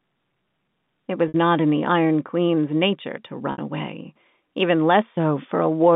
It was not in the Iron Queen's nature to run away, even less so for a